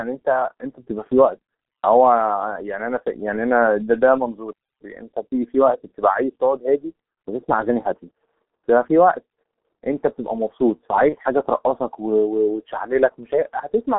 يعني انت انت بتبقى في وقت هو يعني انا في يعني انا ده ده منظوري انت بتيجي في وقت بتبقى عايز تقعد هادي وتسمع اغاني هاديه بيبقى في وقت انت بتبقى مبسوط فعايز حاجه ترقصك و... و... وتشعللك مش هي... هتسمع